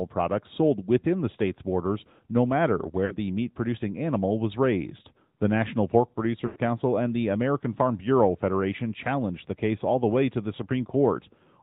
products sold within the state's borders, no matter where the meat producing animal was raised. The National Pork Producers Council and the American Farm Bureau Federation challenged the case all the way to the Supreme Court,